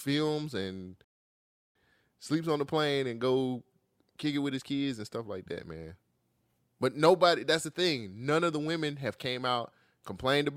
films and sleeps on the plane and go kick it with his kids and stuff like that, man. But nobody, that's the thing. None of the women have came out complained